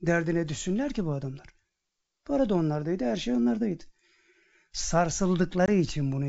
derdine düşsünler ki bu adamlar? Para da onlardaydı, her şey onlardaydı. Sarsıldıkları için bunu